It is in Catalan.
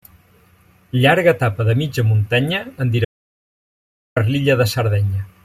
Llarga etapa de mitja muntanya en per l'illa de Sardenya.